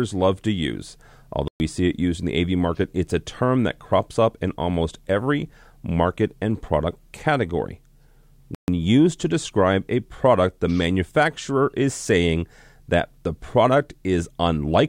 love to use. Although we see it used in the AV market, it's a term that crops up in almost every market and product category. When used to describe a product, the manufacturer is saying, that the product is unlikely